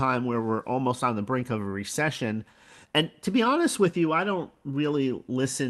time where we're almost on the brink of a recession. And to be honest with you, I don't really listen